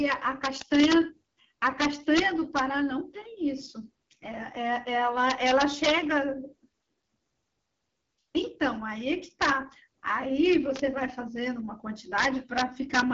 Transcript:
a, a castanha, a castanha do Pará não tem isso. É, é- ela, ela chega. Então, aí é que tá. Aí você vai fazendo uma quantidade para ficar